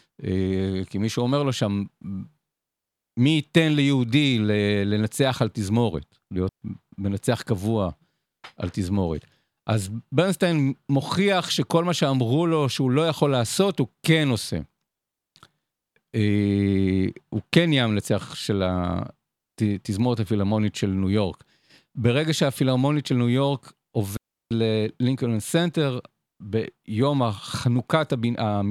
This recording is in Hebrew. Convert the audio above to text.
אה, כי מישהו אומר לו שם, מי ייתן ליהודי לנצח על תזמורת, להיות מנצח קבוע על תזמורת. אז ברנסטיין מוכיח שכל מה שאמרו לו שהוא לא יכול לעשות, הוא כן עושה. אה, הוא כן יהיה המנצח של התזמורת הפילהמונית של ניו יורק. ברגע שהפילהרמונית של ניו יורק עוברת ללינקולן סנטר, ביום החנוכת הבנ... המבנה